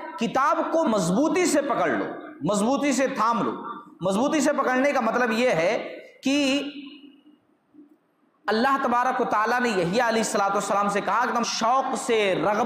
کتاب کو مضبوطی سے پکڑ لو مضبوطی سے تھام لو مضبوطی سے پکڑنے کا مطلب یہ ہے کہ اللہ تبارک و تعالیٰ نے یہی علیہ السلاۃ والسلام سے کہا کہ تم شوق سے رغبت